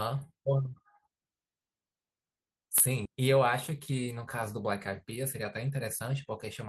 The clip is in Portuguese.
Aham. Sim. E eu acho que no caso do Black Eyed Peas seria até interessante porque chamaria